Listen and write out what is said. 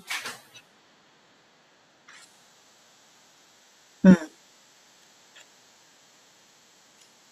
うん。